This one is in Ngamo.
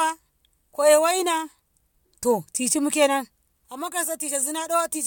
ko e' waina too tishinmu kenan Amma kaiso tishe Zina 'do tishe